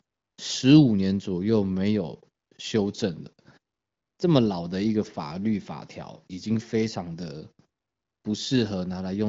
十五年左右没有修正了，这么老的一个法律法条，已经非常的不适合拿来用